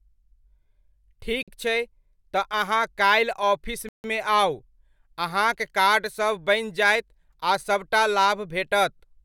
ठीक छै, तऽ अहाँ काल्हि ऑफिसमे आउ, अहाँक कार्ड सब बनि जायत आ सबटा लाभ भेटत।